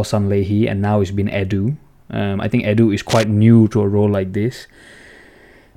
Sanllehi, and now it's been Edu. Um, I think Edu is quite new to a role like this.